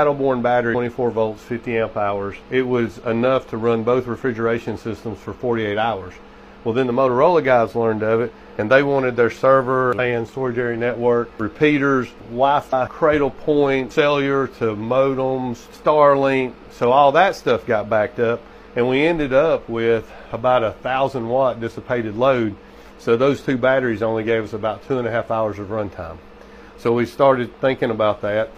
Battle Born batteries 24 volts, 50 amp hours. It was enough to run both refrigeration systems for 48 hours. Well, then the Motorola guys learned of it and they wanted their server, SAN storage area network, repeaters, Wi-Fi, Cradlepoint, cellular to modems, Starlink. So all that stuff got backed up and we ended up with about a thousand watt dissipated load so those two batteries only gave us about two and a half hours of runtime so we started thinking about that